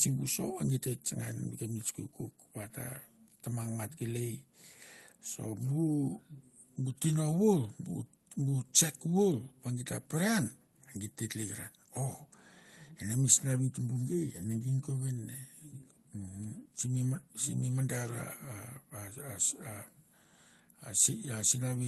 simbu show va git te tsanga bu kapnets kokouk va ta tamang mat kelei, so bu bu tino vour, bu tsek vour git ta pere an a git te tlekeran o ene mi sinavai tumbu gei ene gink ko ven ne umm simi mad simi madara a a sin a a sinavi